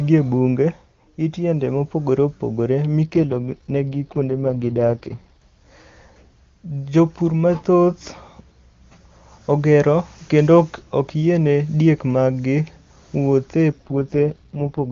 negi e bunge, it yiende mopogore opogore mikelo negi kuonde magi dake. Jopur mathoth ogero kendo ok yie ne diek mag gi wuoth e puothe mopogore